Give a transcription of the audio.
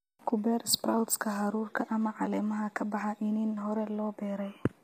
Ku beer sprouts haruurka ama caleemaha ka baxa iniin hore loo beeray.